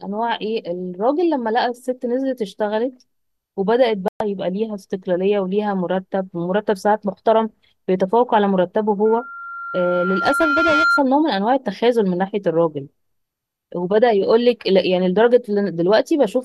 انواع ايه الراجل لما لقى الست نزلت اشتغلت وبدأت بقى يبقى ليها استقلالية وليها مرتب ومرتب ساعات محترم بيتفوق على مرتبه هو آه للأسف بدأ يحصل نوع من انواع التخاذل من ناحية الراجل وبدأ يقولك لا- يعني لدرجة إن دلوقتي بشوف